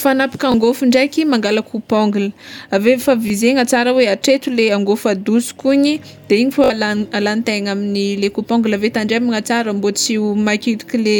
hanapaka angôfo ndraiky mangala coupe ongle aveo efa visena tsara hoe atreto le angôfo adosoko igny de igny fô alagna alantegna amin'ny le coupe ongle aveo tandremana tsara mbô tsy ho makitiky le